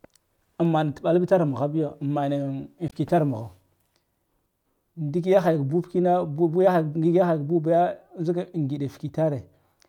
mant iɓal bitarmugha biyo amane in fike itar dig haya bud kina bub ngig, ngig yaha ka bube zikke in ngiɗa fuke itare